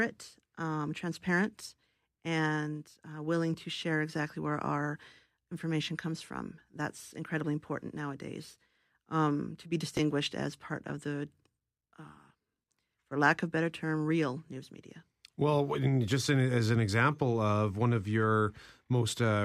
accurate, um, transparent, and uh, willing to share exactly where our information comes from. That's incredibly important nowadays um, to be distinguished as part of the, uh, for lack of better term, real news media. Well, just in, as an example of one of your most uh,